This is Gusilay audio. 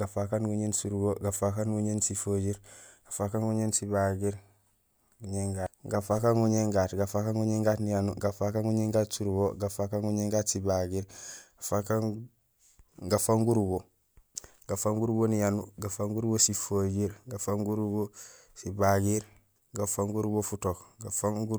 gafakaan futook surubo, gafakaan futook sifojiir, gafakaan futook sibagiir, gafakaan guñéén, gafakaan guñéén niyanuur, gafakaan guñéén surubo, gafakaan guñéén sifojiir, gafakaan guñéén sibagiir, gafakaan guñéén gaat, gafakaan guñéén gaat niyanuur, gafakaan guñéén gaat surubo, gafakaan guñéén gaat sifojiir, gafakaan guñéén gaat sibagiir, gafaak bugaan gurubo, gafaak bugaan gurubo niyanuur, gafaak bugaan gurubo surubo, gafaak bugaan gurubo sifojiir, gafaak bugaan gurubo sibagiir, gafaak bugaan gurubo futook, gafaak bugaan